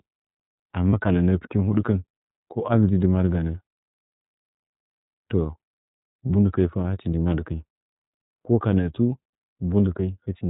amma ka lɚnɚ pɨtɨn hudkɨn ko a vɨdi dɨmadɨganɚ to bundɨkɚnyi fa hɨchi nji madɨkinyi koka nɚɚ tsu bundɨkɚnyi hɨchi nji